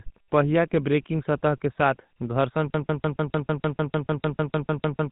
पहिया के ब्रेकिंग सतह के साथ घर्षन।